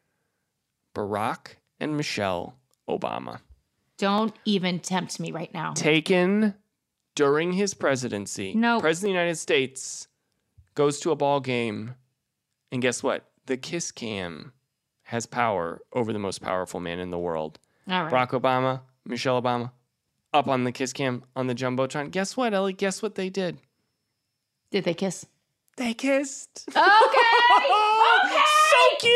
Barack and Michelle Obama. Don't even tempt me right now. Taken during his presidency. No. Nope. President of the United States goes to a ball game, and guess what? The kiss cam has power over the most powerful man in the world. All right. Barack Obama, Michelle Obama, up on the kiss cam on the jumbotron. Guess what, Ellie? Guess what they did? Did they kiss? They kissed. Okay.